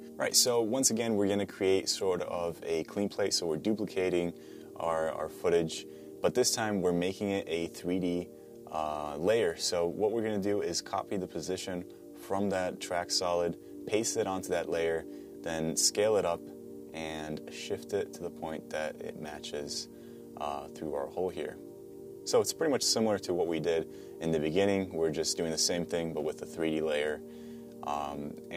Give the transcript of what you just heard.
Right, so once again, we're gonna create sort of a clean plate. So we're duplicating our, our footage, but this time we're making it a 3D uh, layer. So what we're gonna do is copy the position from that track solid, paste it onto that layer, then scale it up and shift it to the point that it matches uh, through our hole here. So it's pretty much similar to what we did in the beginning. We're just doing the same thing, but with a 3D layer. Um,